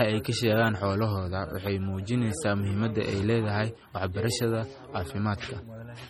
ay ka sheegaan xoolahooda waxa ay muujinayaan muhiimadda ay leedahay waxbarashada caafimaadka.